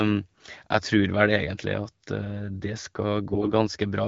Jeg trur vel egentlig at det skal gå ganske bra.